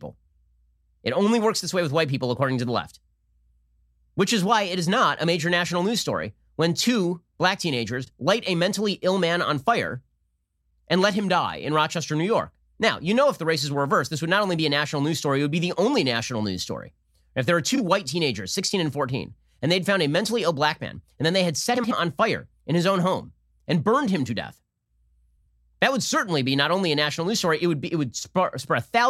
people. It only works this way with white people, according to the left. Which is why it is not a major national news story when two black teenagers light a mentally ill man on fire and let him die in Rochester, New York. Now, you know, if the races were reversed, this would not only be a national news story, it would be the only national news story. If there were two white teenagers, 16 and 14, and they'd found a mentally ill black man, and then they had set him on fire in his own home and burned him to death, that would certainly be not only a national news story, it would be it would spur, spur a thousand